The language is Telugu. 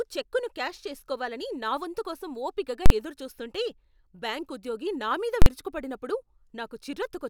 చెక్కును క్యాష్ చేస్కోవాలని నా వంతు కోసం ఓపికగా ఎదురుచూస్తుంటే, బ్యాంక్ ఉద్యోగి నామీద విరుచుకుపడినప్పుడు నాకు చిరెత్తుకొచ్చింది.